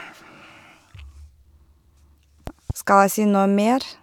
Skal jeg si noe mer?